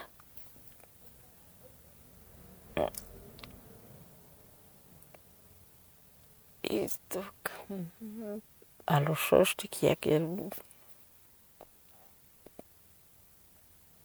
quenih itoocaa, aloxoxtic ya.